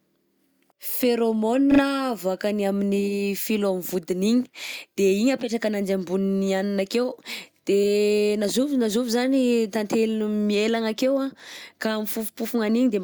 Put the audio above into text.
phéromone anh avoakany amin'ny filo am'vodiny igny, de igny apetraka ananjy ambonin'ny hanina akeo, de na zovy na zovy zany tantely mielagna akeo anh ka mifofopofogna an'igny de